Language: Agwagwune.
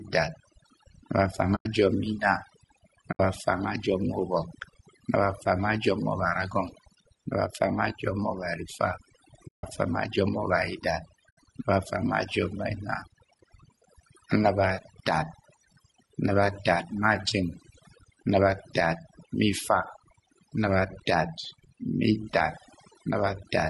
itad. Anɨb afa ma jọp ma inna. afa ma jọp ma ubọk. Anɨb afa ma jọp ma ubaraagong. Anɨb afa ma jọp ma ubari ifa. Anɨb afa ma jọp ma ubaidat. Anɨb atad. Anɨb atad ma jẹng. Anɨb atad ma ifa. Anɨb atad ma itad. Anɨb atad